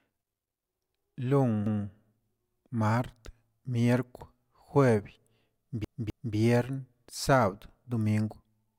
Lon, mart, mierkw, juebi, viern, sabd, domingw.